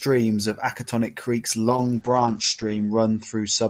streams of Accotink Creek's Long Branch stream run through the